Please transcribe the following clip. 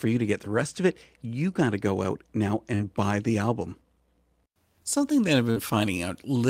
for you to get the rest of it, you got to go out now and buy the album. Something that I've been finding out